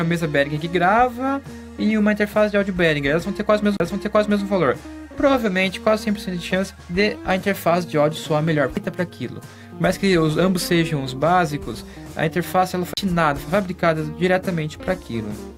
uma mesa Behringer que grava e uma interface de áudio Behringer, elas vão ter quase o mesmo valor. Provavelmente, quase 100% de chance de a interface de áudio soar melhor, porque feita para aquilo. Mas que os, ambos sejam os básicos, a interface ela foi destinada, foi fabricada diretamente para aquilo.